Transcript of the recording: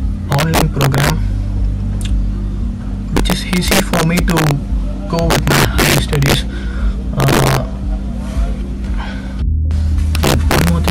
online program which is easy for me to go with my higher studies. Uh, and one more thing